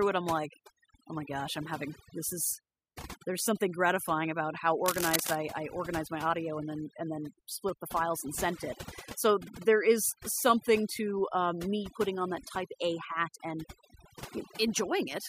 it, I'm like, oh my gosh, I'm having this is there's something gratifying about how organized I, I organized my audio and then and then split up the files and sent it. So there is something to um, me putting on that type A hat and you know, enjoying it.